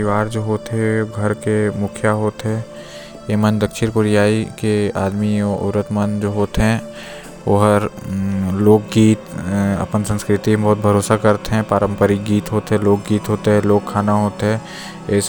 बहुत आगे हैव आऊ नच म भी ओहा बहुत अलग तरीका के नाच होएल जो भारत आऊ बाकी सब देश ल बहुत पसंद आते आऊ ए